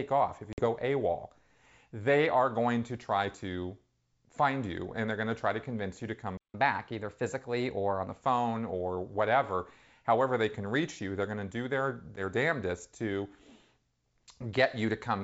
off, if you go AWOL, they are going to try to find you and they're going to try to convince you to come back, either physically or on the phone or whatever. However, they can reach you, they're going to do their, their damnedest to get you to come